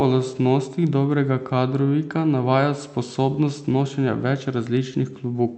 o lastnostih dobrega kadrovika, navaja sposobnost nošenja več različnih klobukov.